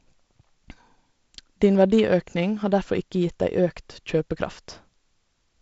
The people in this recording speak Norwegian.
Din verdiøkning har derfor ikke gitt deg økt kjøpekraft.